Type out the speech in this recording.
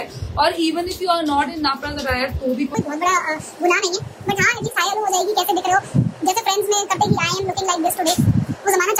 और even if you are not in नापराज attire तो भी कोई बहुत बड़ा गुनाह नहीं है बट हाँ एटलीस्ट हाई हेलो हो जाएगी कैसे दिख रहे हो जैसे फ्रेंड्स में करते कि I am looking like this today वो जमाना